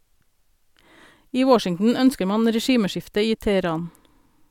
I Washington ønsker man regimeskifte i Teheran.